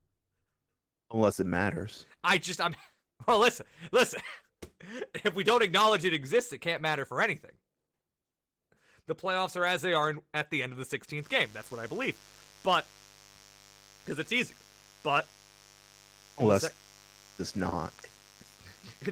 Unless it matters. I just, I'm, well, listen, listen. if we don't acknowledge it exists, it can't matter for anything. The playoffs are as they are in, at the end of the 16th game. That's what I believe. But, because it's easier. But, unless sec- it's not. it's